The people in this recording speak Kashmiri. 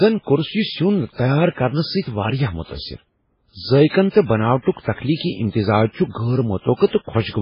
کوٚرس یِہ سِیون تیار کرنہٕ سۭتۍ واریاہ متٲثر ، ذٲیقن تہٕ بناوٹک تخلیقی امتزاج چھ غیر متوقع تہٕ خوشگوار۔